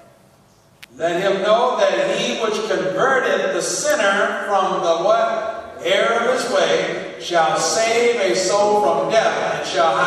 let him know that he which converted the sinner from the what? Error of his way, shall save a soul from death, and shall